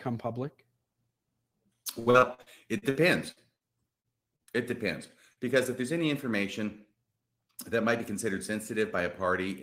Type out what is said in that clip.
become public? Well, it depends. It depends. Because if there's any information that might be considered sensitive by a party,